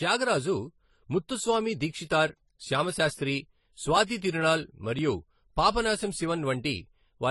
త్యాగరాజు, ముత్తుస్వామి దీక్షితార్, శ్యామ శాస్త్రి, స్వాతి తిరునాళ్ మరియు పాపనాశం శివన్ వంటి